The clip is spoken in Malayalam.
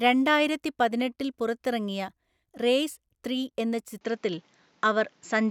രണ്ടായിരത്തിപതിനെട്ടില്‍ പുറത്തിറങ്ങിയ റേസ് ത്രീ എന്ന ചിത്രത്തിൽ അവർ